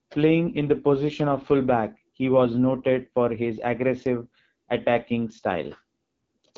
Playing in the position of fullback, he was noted for his aggressive attacking style.